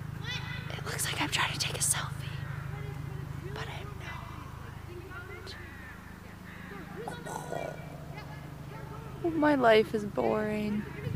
it looks like I'm trying to take a selfie, but I'm not. Oh, my life is boring.